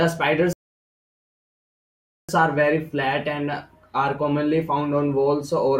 The spiders are very flat and are commonly found on walls or